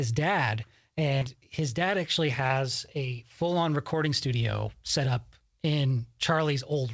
his dad. And his dad actually has a full on recording studio set up in Charlie's old